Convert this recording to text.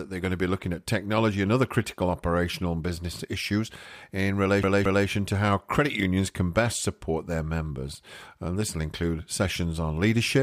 that they're going to be looking at technology and other critical operational and business issues in relation to how credit unions can best support their members. And this will include sessions on leadership